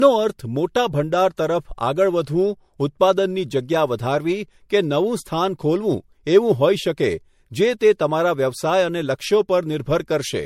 અર્થ મોટા ભંડાર તરફ આગળ વધવું, ઉત્પાદનની જગ્યા વધારવી કે નવું સ્થાન ખોલવું એવું હોઇ શકે જે તે તમારા વ્યવસાય અને લક્ષ્યો પર નિર્ભર કરશે.